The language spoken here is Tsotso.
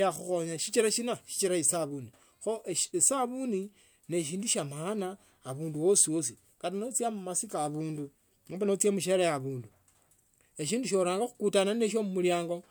yakhakhukhonya shichira shina. esavuni. Kho isavuni neshindu sha maana avundu wosiwosi. kata notsya mumasika avundu nomba notsya musherehe avaundu eshindu shoranga khukutana ninesho muliango